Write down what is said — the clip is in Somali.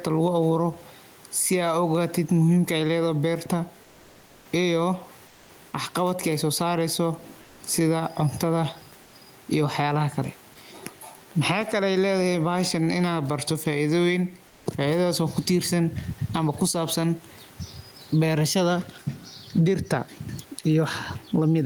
lagu abuuro si aad u ogaatid muhiimka ey keedahay beerta iyo wax qabadka ay soo saareyso sida cuntada iyo waxa yalaha kale waxaa kale leedahay bahashan inaa barato faaidooyin faaidataaso kutiirsan ama kusaabsan beerashada dhirta iyo wax lamid